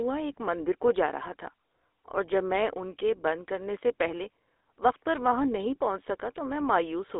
ہوا ایک مندر کو جا رہا تھا اور جب میں ان کے بند کرنے سے پہلے وقت پر وہاں نہیں پہنچ سکا تو میں مایوس